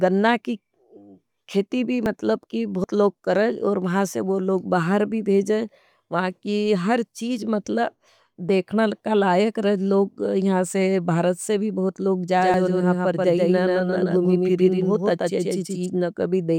गन्ना की खेती भी मतलब बहुत लोग करेज, और वहाँ से वो लोग बाहर भी भेजेज। वहां की हर चीज मतलब देखना का लायक रहे लोग, यहाँ से, भारत से भी बहुत लोग जाजो। महाँ पर गईना नाना गुमी फिरीन बहुत अच्छी अच्छी चीज न कभी